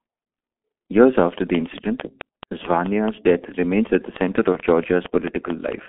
Years after the incident, Zhvania's death remains at the center of Georgia's political life.